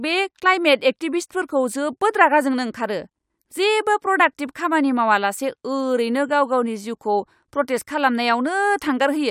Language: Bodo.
बे क्लाइमेट एक्टिभिस्टफोरखौ जोबोद रागा जोंनो ओंखारो, जेबो प्रडाक्टिभ खामानि मावालासे ओरैनो गाव गावनि जिउखौ प्रटेस्ट खालामनायावनो थांगारहोयो!